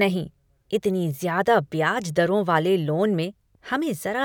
नहीं! इतनी ज़्यादा ब्याज दरों वाले लोन में हमें ज़रा